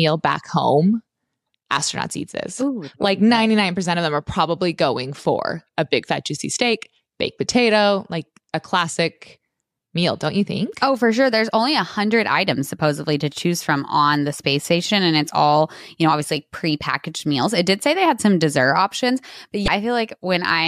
meal back home astronauts eats is. Ooh, like 99% of them are probably going for a big fat juicy steak, baked potato, like a classic meal, don't you think? Oh, for sure. There's only a hundred items supposedly to choose from on the space station, and it's all you know, obviously pre-packaged meals. It did say they had some dessert options, but I feel like when